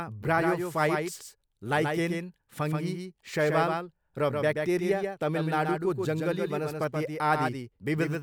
bryophytes, lichen, fungi, शैवाल र bacteria तमिलनाडुको जङ्गली वनस्पति आदि